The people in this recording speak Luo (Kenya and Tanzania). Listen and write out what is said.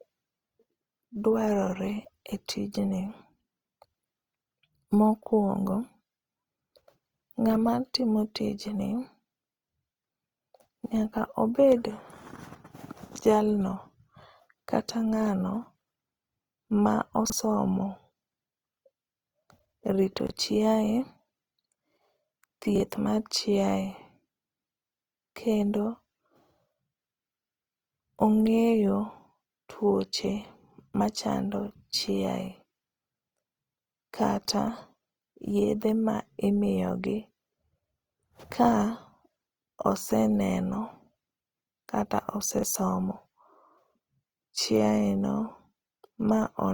dwarore e tijni mokwong, ngáma timo tijni nyaka obed jalno kata ngáno ma osomo rito chiae, thieth mar chiae, kendo ongéyo tuoche machando chiae. Kata yiedhe ma imiyogi, ka oseneno kata osesomo chiae no ma